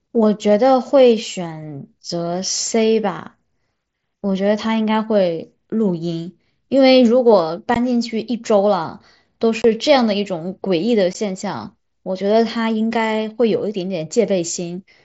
我觉得会选择 C 吧。我觉得他应该会录音，因为如果搬进去一周了，都是这样的一种诡异的现象，我觉得他应该会有一点点戒备心，